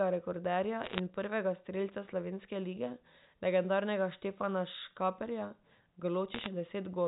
rekorderja in prvega strelca slovenske lige, legendarnega Štefana Škaperja, ga loči še deset